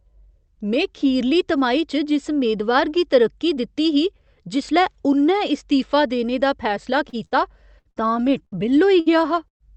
में खीरली तिमाही च जिस मेदवार गी तरक्की दित्ती ही, जिसलै उ'न्नै इस्तीफा देने दा फैसला कीता तां में टबिल्ल होई गेआ हा।